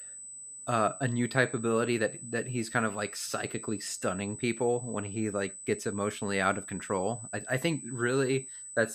uh, a new type ability that that he's kind of like psychically stunning people when he like gets emotionally out of control I, I think really that's